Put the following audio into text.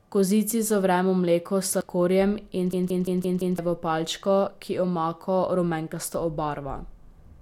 V kozici zavremo mleko s sladkorjem in vaniljevo palčko, ki omako rumenkasto obarva.